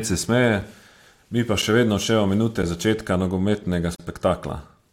se smeje, mi pa še vedno odštevamo minute začetka nogometnega spektakla.